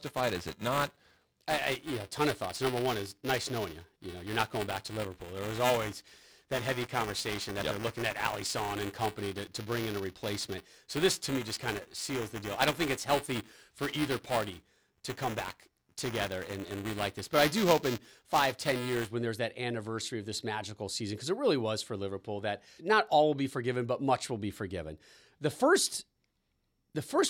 justified? Is it not? I, I a ton of thoughts. Number one is nice knowing you. You know, you're not going back to Liverpool. There was always that heavy conversation that yep. they're looking at Alisson and company to, to bring in a replacement. So this to me just kind of seals the deal. I don't think it's healthy for either party to come back together and, and relight this. But I do hope in five, ten years when there's that anniversary of this magical season, because it really was for Liverpool, that not all will be forgiven, but much will be forgiven. The first the first